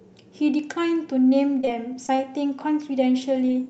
he declined to name them citing confidentiality